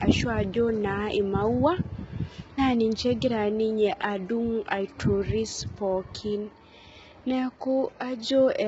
arashu aajo naa imaua, naa ninye egira ninye adung aitoris pookin niaku aajo